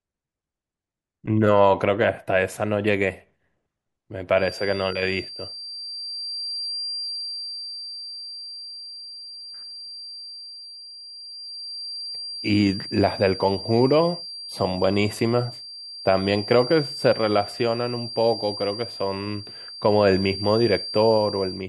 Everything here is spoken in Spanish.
No, creo que hasta esa no llegué. Me parece que no la he visto. Y las del Conjuro son buenísimas. También creo que se relacionan un poco. Creo que son como del mismo director o el mismo